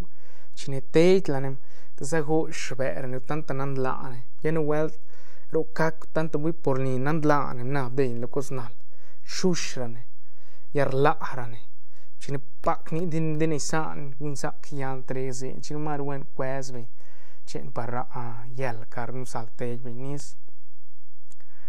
china tei la ne ta sa gosh rbe ra ne tanta nan la ne lla nubuelt roc gac hui tanta por nan laa ne na bdeine lo cos nal rsush ra ne lla rla ra ne chic ne pac nic di- di ne isan guñ sac llant re seiñ chic mas ru buen cues beñ chen par llel car don sal tei beñ nis